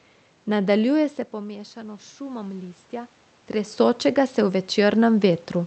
Nadaljuje se pomešano s šumom listja, tresočega se v večernem vetru.